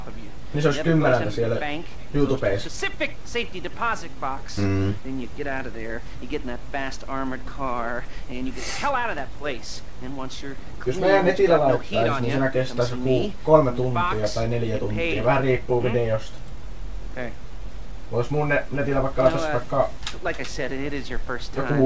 Niin se olisi kymmeneltä siellä YouTubeissa. Mm. Then you get out of there, you get in that fast armored car, and you get the hell out of that place. And once you're Jos mä jään netillä no laittaisi, niin siinä kestäisi joku kolme tuntia tai neljä tuntia. Vähän riippuu mm-hmm. videosta. Okay. Vois mun ne, netillä vaikka no, vaikka like I said, it is your first time, joku